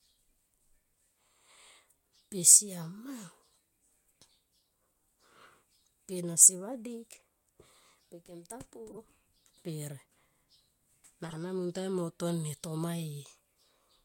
Pe siam ma pe na si vadik pe kem ta pu per nana mun tua yo mone tamae.